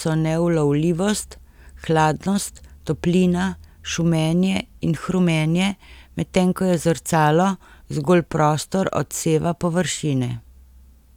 so neulovljivost, hladnost, toplina, šumenje in hrumenje, medtem ko je zrcalo zgolj prostor odseva površine.